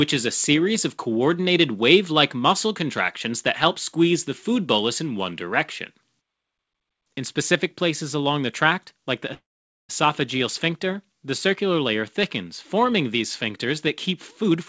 which is a series of coordinated wave-like muscle contractions that help squeeze the food bolus in one direction. In specific places along the tract, like the esophageal sphincter, the circular layer thickens, forming these sphincters that keep food